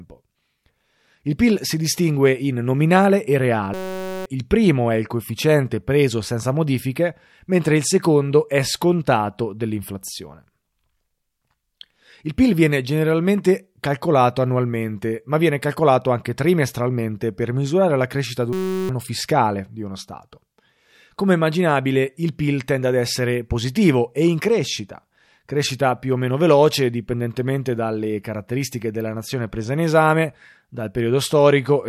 Il PIL si distingue in nominale e reale, il primo è il coefficiente preso senza modifiche, mentre il secondo è scontato dell'inflazione. Il PIL viene generalmente calcolato annualmente, ma viene calcolato anche trimestralmente per misurare la crescita durante l'anno fiscale di uno Stato. Come immaginabile, il PIL tende ad essere positivo e in crescita, crescita più o meno veloce dipendentemente dalle caratteristiche della nazione presa in esame, dal periodo storico e